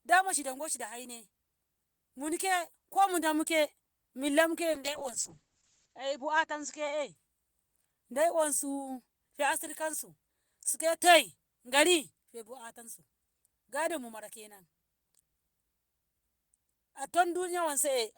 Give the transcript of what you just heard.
daman shida goi shida haine munike ko mudammu ke millammu ke dai ansu a e'bukatansu ke'e dai ansu afe asir kansu shike toi, gari sai bukatansu. gadonmu mara kenan a tom duniya wanse'e